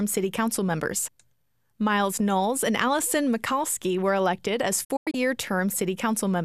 City Council members. Miles Knowles and Allison Mikulski were elected as four year term City Council